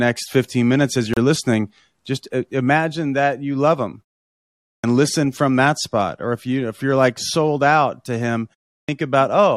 next 15 minutes as you're listening, just uh, imagine that you love him and listen from that spot. Or if you if you're like sold out to him, think about oh